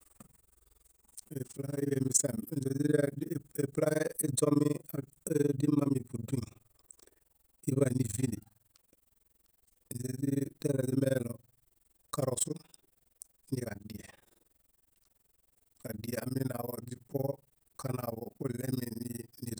Iplahe iɦameḃe sẽp iplahe iźomi źimami buduñ iḃan nívili, tiare źimeeɭo karosu niġadie. Kadie amina źipuo kanaaḃo kuɭeemi